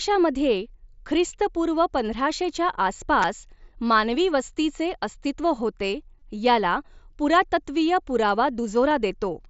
प्रदेशामध्ये ख्रिस्तपूर्व पंधराशेच्या आसपास मानवी वस्तीचे अस्तित्व होते याला पुरातत्त्वीय पुरावा दुजोरा देतो.